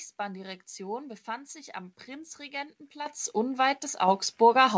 Reichsbahndirektion befand sich am Prinzregentenplatz unweit des Augsburger